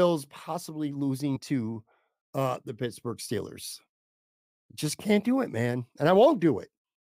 Bills possibly losing to uh, the Pittsburgh Steelers. Just can't do it, man. And I won't do it.